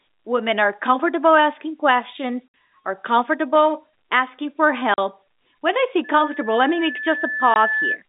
women are comfortable asking questions, are comfortable asking for help. When I say comfortable, let me make just a pause here.